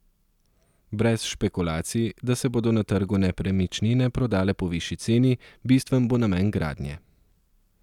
Brez špekulacij, da se bodo na trgu nepremičnine prodale po višji ceni, bistven bo namen gradnje.